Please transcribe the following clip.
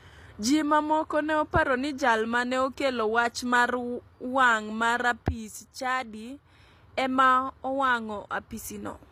Ji ma moko ne oparo ni jal mane okelo wach mar wang' mar apis chadi ema owang'o apisino